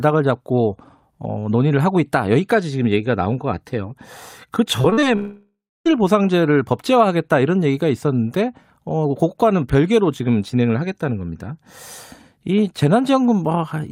가닥을 잡고 어, 논의를 하고 있다. 여기까지 지금 얘기가 나온 것 같아요. 그 전에 손실보상제를 법제화하겠다 이런 얘기가 있었는데, 어, 그것과는 별개로 지금 진행을 하겠다는 겁니다. 이 재난지원금 뭐